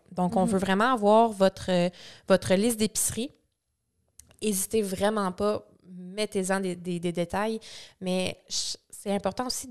Donc, on mhm. veut vraiment avoir votre, votre liste d'épicerie N'hésitez vraiment pas, mettez-en des, détails, mais c'est important aussi